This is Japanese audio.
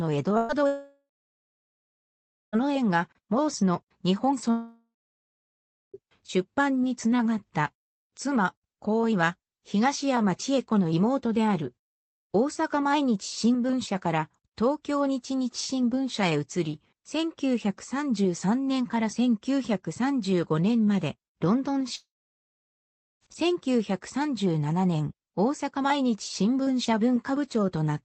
のエドワード・の縁が、モースの日本そ出版につながった。妻、行為は、東山千恵子の妹である。大阪毎日新聞社から東京日日新聞社へ移り、1933年から1935年までロンドン支1937年、大阪毎日新聞社文化部長となっ